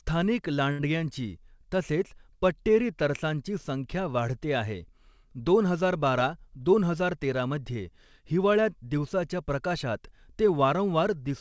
स्थानिक लांडग्यांची तसेच पट्टेरी तरसांची संख्या वाढते आहे, दोन हजार बारा दोन हजार तेरा मध्ये हिवाळ्यात दिवसाच्या प्रकाशात ते वारंवार दिसून